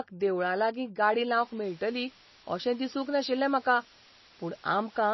देवळालागीं गाडी लावंक मेळटली अशें दिसूंक नाशिल्लें म्हाका, पूण आमकां